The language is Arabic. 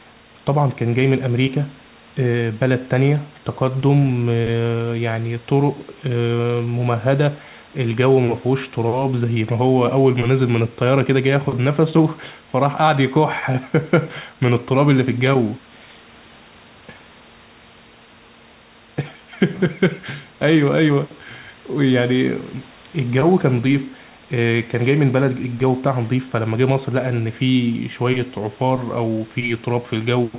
طبعا كان جاي من أمريكا آه، بلد تانية تقدم آه، يعني طرق آه، ممهدة الجو ما فيهوش تراب زي ما هو أول ما نزل من الطيارة كده جاي ياخد نفسه فراح قاعد يكح من التراب اللي في الجو ايوه ايوه يعني الجو كان نظيف آه، كان جاي من بلد الجو بتاعها نظيف فلما جه مصر لقى ان في شويه عفار او في تراب في الجو